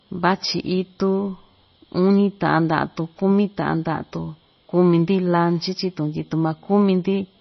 vachi itu uñi taꞌan ndaꞌa‑tun kumi taꞌan ndaꞌa‑tun kumi‑ndi lanchi chii‑tun tyi tu maa‑kumi‑ndi